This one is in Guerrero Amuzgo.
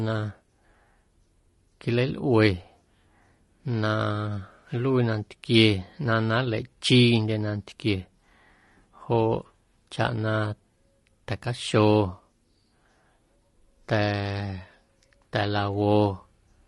na quilalꞌue na nluii nantquie ꞌnaⁿ na nlachiindye nantquie joꞌ chaꞌ na ta̱caxo, ta̱ ta̱a̱lawo,